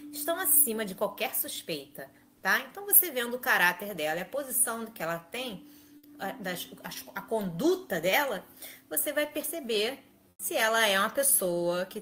estão acima de qualquer suspeita, tá? Então, você vendo o caráter dela e a posição que ela tem, a, das, a, a conduta dela, você vai perceber se ela é uma pessoa que